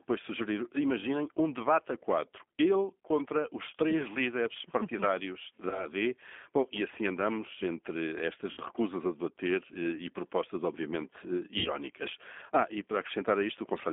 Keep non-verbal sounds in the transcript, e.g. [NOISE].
depois sugerir, imaginem, um debate a quatro. Ele contra os três líderes [LAUGHS] partidários da AD. Bom, e assim andamos entre estas recusas a debater e propostas, obviamente, irónicas. Ah, e para acrescentar a isto, o Conselho